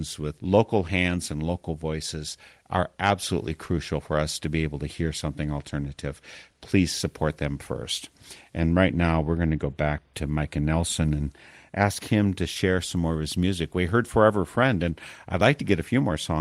with local hands and local voices are absolutely crucial for us to be able to hear something alternative. Please support them first. And right now, we're going to go back to Micah Nelson and ask him to share some more of his music. We heard Forever Friend, and I'd like to get a few more songs